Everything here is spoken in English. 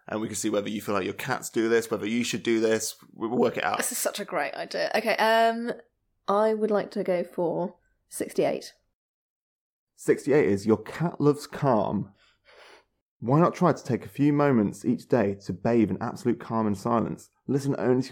and we can see whether you feel like your cats do this, whether you should do this. We'll work it out. This is such a great idea. Okay, um, I would like to go for 68. 68 is Your Cat Loves Calm. Why not try to take a few moments each day to bathe in absolute calm and silence? Listen only to